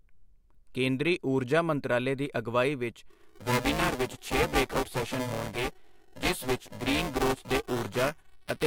ਕੇਂਦਰੀ ਊਰਜਾ ਮੰਤਰਾਲੇ ਦੀ ਅਗਵਾਈ ਵਿੱਚ ਵੈਬੀਨਾਰ ਵਿੱਚ ਛੇ ਬ੍ਰੇਕਆਉਟ ਸੈਸ਼ਨ ਹੋਣਗੇ ਜਿਸ ਵਿੱਚ ਗ੍ਰੀਨ ਗ੍ਰੋਥ ਦੇ ਊਰਜਾ ਅਤੇ